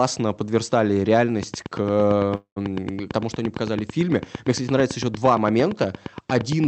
классно подверстали реальность к тому, что они показали в фильме. Мне, кстати, нравится еще два момента. Один, по-моему,